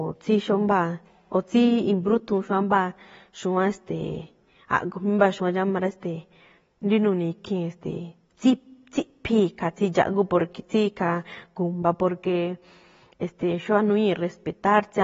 Oo tsí xó mbáa o tsí i̱mbrúthun xóo mbáa xu̱wánꞌ, ste̱e̱, a̱ꞌgo̱ juun mbáa xu̱wánꞌ dxáma rá, ste̱e̱, rí nuni̱i̱ khii̱n ste̱e̱ tsí tsíꞌphii̱ khaa tsí dxáꞌgú porqué tsí khaa gu̱mba, porque e̱ste̱e̱ xó nuñíi̱ respetáár